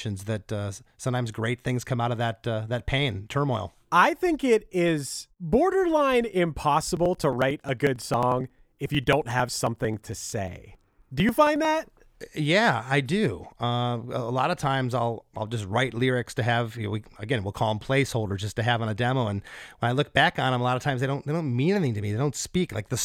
that uh, sometimes great things come out of that uh, that pain turmoil. I think it is borderline impossible to write a good song if you don't have something to say. Do you find that? Yeah, I do. Uh, a lot of times I'll I'll just write lyrics to have you know, we, again we'll call them placeholders just to have on a demo. And when I look back on them, a lot of times they don't they don't mean anything to me. They don't speak like the